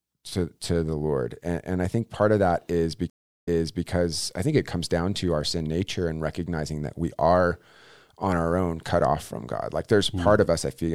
to to the Lord, and, and I think part of that is because I think it comes down to our sin nature and recognizing that we are on our own cut off from God. Like there's mm. part of us I feel